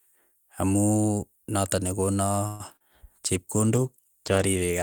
amu notok nekona chepkondok cha aripekei